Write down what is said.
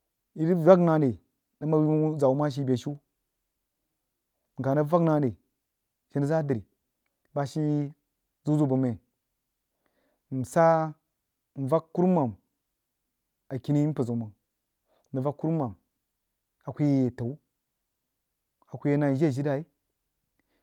yi rig vak nah ri nəng bəg wunzah wah moh shi beshin nkah rig vak nah ri tenezah dri beh shii zəu bəu məi nrig vak kuruman kuh yi yi atə’u a kuh yi nah yi jiri ajilai